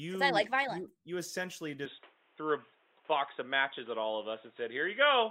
you I like violence. You, you, essentially just threw a box of matches at all of us and said, Here you go.